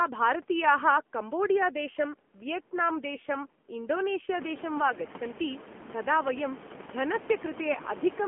भारतीयाः कम्बोडियादेशं, वियट्नाम्देशं, इण्डोनेशियादेशं वा गच्छन्ति तदा वयं धनस्य कृते अधिकं